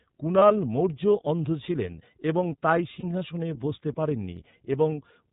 কুণাল মৌর্য অন্ধ ছিলেন এবং তাই সিংহাসনে বসতে পারেননি এবং